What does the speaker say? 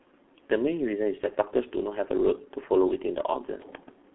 the main reason is that doctors do not have a route to follow within the organ